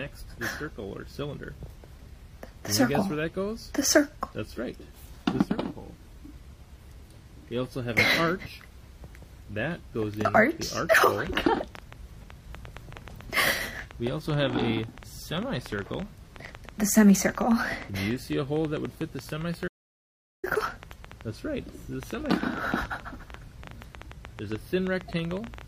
next, the circle or cylinder. The Can circle. you guess where that goes? The circle. That's right. The circle. We also have an arch. That goes in the arch, the arch oh hole. We also have a semicircle. The semicircle. Do you see a hole that would fit the semicircle? semicircle? That's right. This is a semicircle. There's a thin rectangle.